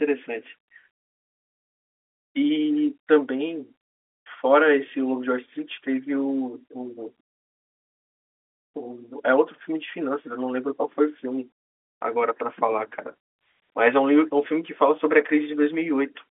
interessante. E também, fora esse Lobo de Wall Street, teve o, o, o- É outro filme de finanças, eu não lembro qual foi o filme agora para falar, cara. Mas é um livro, é um filme que fala sobre a crise de 2008 e oito